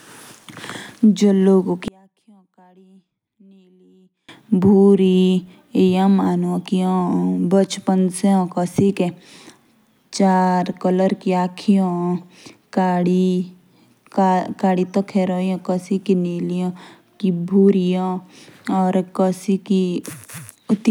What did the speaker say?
जो लोग की आखी एक कैदी, नीली, भूरी, बचपन दोडी ए कस्की कॉलर कि आखी शस्क ऐ। कादी तो खैर एओ ही एओ। कासिकी निली ए।